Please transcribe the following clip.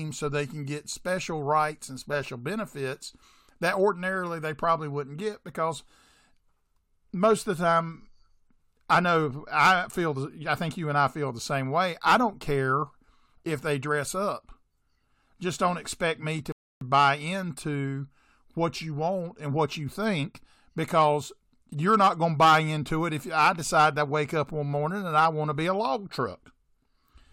so they can get special rights and special benefits that ordinarily they probably wouldn't get because most of the time, I know I feel, I think you and I feel the same way. I don't care if they dress up. Just don't expect me to buy into what you want and what you think because you're not going to buy into it if I decide to wake up one morning and I want to be a log truck.